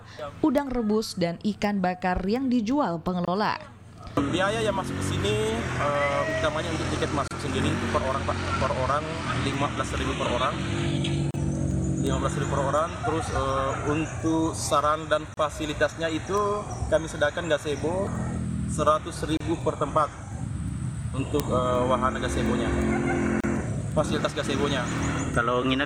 udang rebus, dan ikan bakar yang dijual pengelola. Biaya yang masuk ke sini uh, utamanya untuk tiket masuk sendiri per orang Pak, per orang 15.000 per orang. 15.000 per orang. Terus uh, untuk saran dan fasilitasnya itu kami sediakan gazebo 100.000 per tempat untuk uh, wahana gazebonya fasilitas gazebo-nya. Kalau nginepnya?